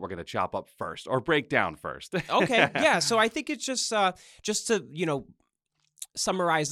we're going to chop up first or break down first. okay. Yeah. So I think it's just, uh, just to, you know, summarize